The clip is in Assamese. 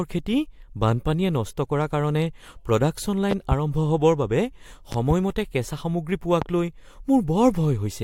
খেতি বানপানীয়ে নষ্ট কৰা কাৰণে প্ৰডাকচন লাইন আৰম্ভ হ’বৰ বাবে সময়মতে কেঁচা সামগ্ৰী পোৱাক লৈ মোৰ ভয় হৈছে।